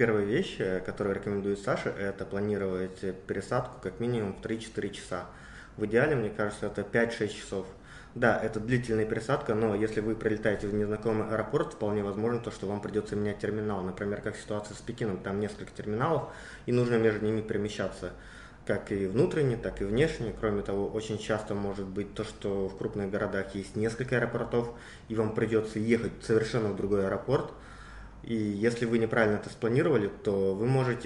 первые вещи, э, которые рекомендует Саша, это планировать пересадку как минимум в 3-4 часа. В идеале, мне кажется, это 5-6 часов. Да, это длительная пересадка, но если вы прилетаете в незнакомый аэропорт, вполне возможно то, что вам придется менять терминал. Например, как ситуация с Пекином, там несколько терминалов, и нужно между ними перемещаться как и внутренне, так и внешне. Кроме того, очень часто может быть то, что в крупных городах есть несколько аэропортов, и вам придется ехать совершенно в другой аэропорт – и если вы неправильно это спланировали, то вы можете